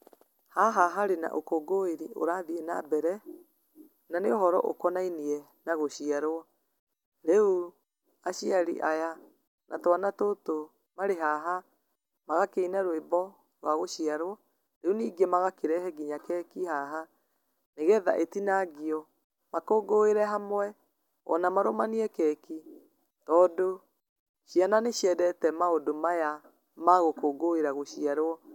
Haha harĩ na ũkũngũĩri ũrathiĩ na mbere, na nĩũhoro ũkonainie na gũciarwo rĩu aciari aya na twana tũtũ marĩ haha magakĩina rwĩmbo rwa gũciarwo rĩu ningĩ magakĩrehe nginya keki haha, nĩgetha ĩtinangio makũngũĩre hamwe ona marũmanie keki, tondũ ciana nĩciendete maũndũ maya ma gũkũngũĩra gũciarwo